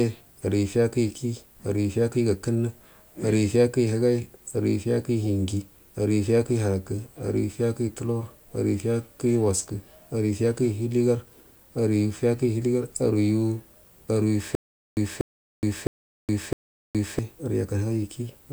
aruyu fiyakəyu kii arayu fiyakəya gakənnə arugu fiyakəyu higare aruyu fiyakaju hinji aruyu giyabyu harakə aruyu fiyakəyu tulor aruyu fiyakə yu waskə aruyo fiyakoyyu hiligar aruyu aruyu akkau higaigu kii